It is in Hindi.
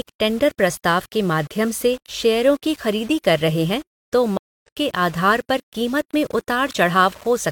एक टेंडर प्रस्ताव के माध्यम से शेयरों की खरीदी कर रहे हैं, तो के आधार पर कीमत में उतार चढ़ाव हो